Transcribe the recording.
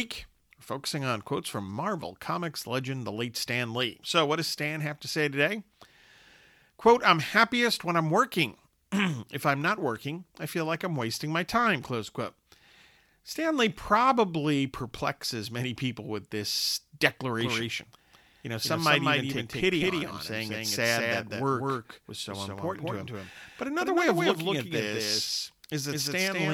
week, we're focusing on quotes from Marvel Comics legend, the late Stan Lee. So, what does Stan have to say today? Quote, I'm happiest when I'm working. if I'm not working, I feel like I'm wasting my time, close quote. Stanley probably perplexes many people with this declaration. You know, some might even take pity on him, saying it's sad that work was so important to him. But another way of looking at this is that Stan